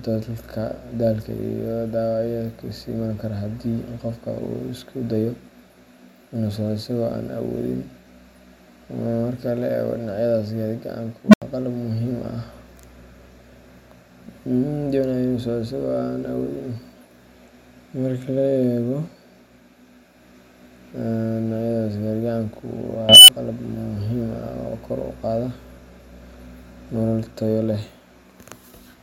daalka iyo dhaawacyada kale ee iman kara haddii qofka uu isku dayo inuu socdo isagoo aan awoodin. Marka la eego dhinacyadaas, gaadhi-gacanku waa qalab muhiim ah oo kor u qaada nolol tayo leh.